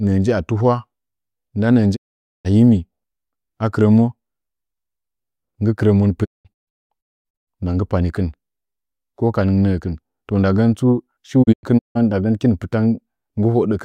nəə nji a tihwa nda nəə nyi yimi akɨrəmo- nggɨ korəmon pɨtinda nggɨ panikɨn ko ka nɨngringəkan to ndən tsu dagən shiwuyekɨn mau ndagən hɨkin mi pɨta nggɨ hodəkɔn